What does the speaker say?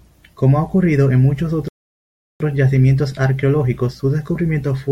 Como ha ocurrido en muchos otros yacimientos arqueológicos, su descubrimiento fue